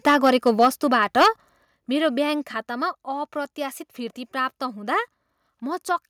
फिर्ता गरेको वस्तुबाट मेरो ब्याङ्क खातामा अप्रत्याशित फिर्ती प्राप्त हुँदा म